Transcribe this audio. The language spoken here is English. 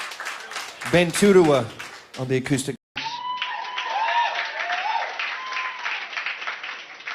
Ben Turua on the acoustic bass.